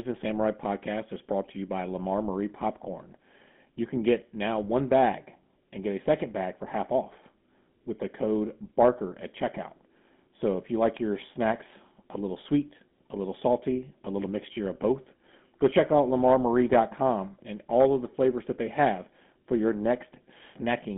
Business Samurai podcast is brought to you by Lammar Marie Popcorn. You can get now one bag and get a second bag for half off with the code Barker at checkout. So if you like your snacks a little sweet, a little salty, a little mixture of both, go check out lammarmarie.com and all of the flavors that they have for your next snacking